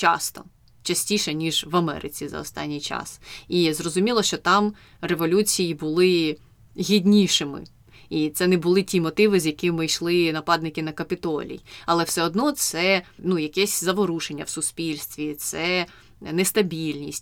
часто, частіше ніж в Америці за останній час. І зрозуміло, що там революції були гіднішими. І це не були ті мотиви, з якими йшли нападники на капітолій, але все одно це ну якесь заворушення в суспільстві, це нестабільність,